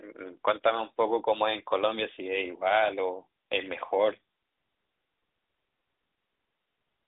mm, cuéntame un poco cómo es en Colombia, si es igual o es mejor.